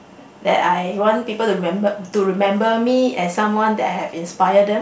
that I want people to remember remember me as someone that I have inspire them